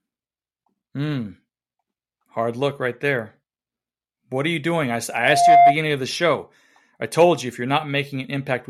Hmm. Hard look right there. What are you doing? I, I asked you at the beginning of the show. I told you if you're not making an impact